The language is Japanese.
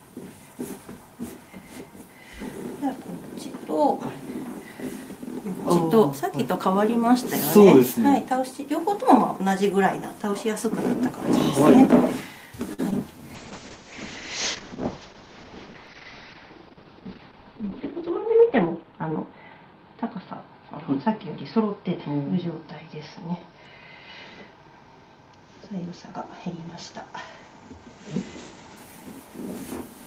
さっきと変わりましたよね。ね。はい、倒し両方ともまあ同じぐらいな倒しやすくなった感じですね。はい。はい、で骨盤で見てもあの高さあのさっきより揃っている状態ですね。左右差が減りました。